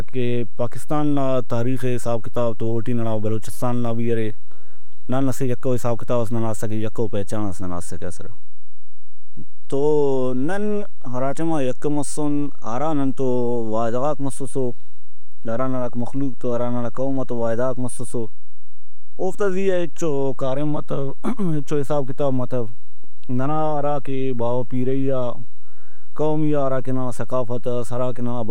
ہراکہ پاکستان نا تاریخے حساب کتاب تو اوٹی ننا بلوچستان نا بھی ارے نن اسہ یکہ او حسابس ئس ننا اسکہ یکہ او پہچانس ننا اسکہ اصل۔ تو نن ہراٹائما یکہ مسُن ہرا ننتو وعدہ غاک مسسو ہرا ننا مخلوق تو ہرا ننا قوم تو وعدہ غاک مسسو اوفتا زیہا ہچو کاریم متوہچو حساب کتاب متو ننا ہراکہ باوہ پیرئیا قومیئا ہراکہ ننا ثقافت اس ہراکہ ننا